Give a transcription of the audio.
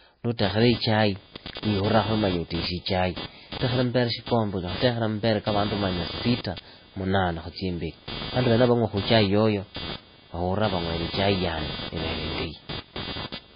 nuutekhela ichai wiihuraa khuli utekhi ichai. Mbele shikombe unyala khutekhela vandu manya sita munane khutsia imbeli. Vandu venavo vang'wakhu ichai yoyo vahuraa vang'were ichai ili indahi.